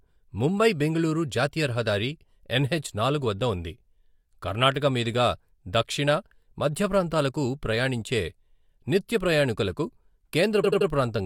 ముంబై బెంగళూరు జాతీయ రహదారి ఎన్హెచ్ నాలుగు వద్ద ఉంది, కర్ణాటక మీదుగా దక్షిణ, మధ్య ప్రాంతాలకు ప్రయాణించే నిత్యప్రయాణికులకు కేంద్ర ప్రాంతంగా